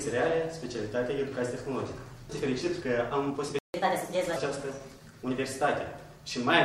Reale, specialitatea Educație Tehnologică. de fericit că am posibilitatea să studiez la această universitate și mai